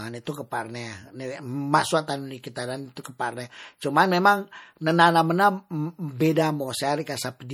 Netu kepanean, ne masuatan ni ketaran tu kepare, cuman memang nenanam menam beda mo